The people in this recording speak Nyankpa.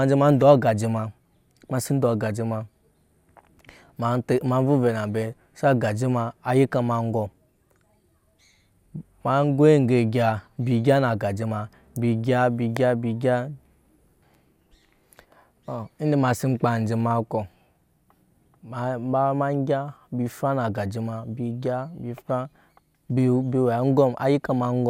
je dɔɔ agaje ma masi dɔɔ agaje ma ovuve na se agaje ma ayika ma aŋgom ma sun maje goi egya mbi gya na agaje mbi gya mbi gya mbi gya ende ema si kpaa enje maa ekɔ ma gya embi efwa na agaje ma a yike ma aŋgom